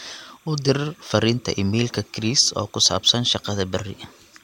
u dir fariinta iimaylka chris oo ku saabsan shaqada bari